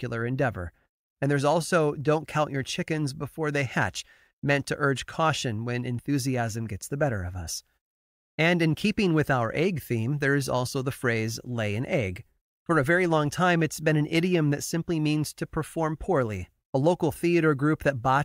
endeavor. And there's also don't count your chickens before they hatch, meant to urge caution when enthusiasm gets the better of us. And in keeping with our egg theme, there is also the phrase lay an egg. For a very long time, it's been an idiom that simply means to perform poorly. A local theater group that